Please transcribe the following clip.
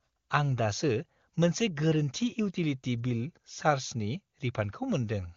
आं दासो मोनसे गोरोन्थि इउटिलिटि बिल चार्जनि रिफान्डखौ मोन्दों।